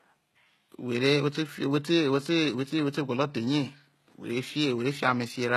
where whete fie whete whe te whe te gwolo thei whe re whe re fi ame fi hu